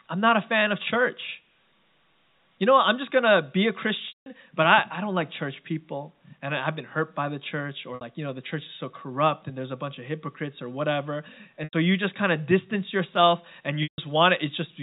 I'm not a fan of church. You know, I'm just gonna be a Christian, but I, I don't like church people. And I've been hurt by the church, or like, you know, the church is so corrupt and there's a bunch of hypocrites or whatever. And so you just kind of distance yourself and you just want it, it's just be